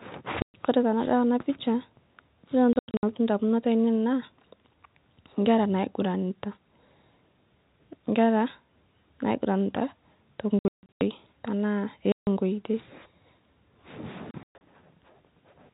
Kore tenadol ena picha, iyolo ntoki nalotu indamunot aainei naa, inkera naiguranita, inkera naiguranita tenkoitoi tenaa, eee tenkoitoi.